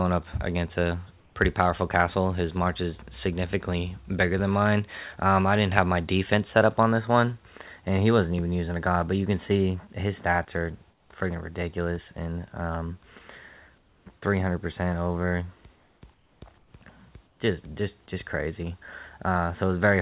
up against a pretty powerful castle. His march is significantly bigger than mine. Um, I didn't have my defense set up on this one, and he wasn't even using a god, but you can see his stats are freaking ridiculous and um, 300% over just just just crazy. Uh, so it was very